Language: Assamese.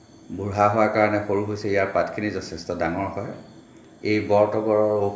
বুঢ়া হোৱাৰ কাৰণে সৰু হৈছে ইয়াৰ পাতখিনি যথেষ্ট ডাঙৰ হয় এই বৰতগৰৰ